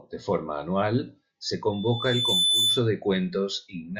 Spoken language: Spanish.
de forma anual, se convoca el Concurso de cuentos